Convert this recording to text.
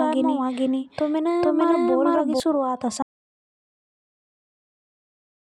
पार्टी में गई तो मैने मारे बोल बा की शुरुवात ऐसा